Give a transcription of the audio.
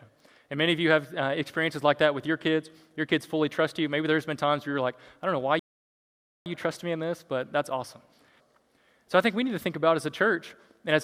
him. And many of you have uh, experiences like that with your kids. Your kids fully trust you. Maybe there's been times where you're like, I don't know why you trust me in this, but that's awesome. So I think we need to think about as a church and as